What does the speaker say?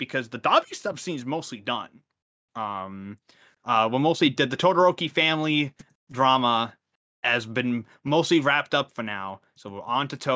because the Dabi stuff seems mostly done. Um, uh, we mostly did the Todoroki family drama has been mostly wrapped up for now. So we're on to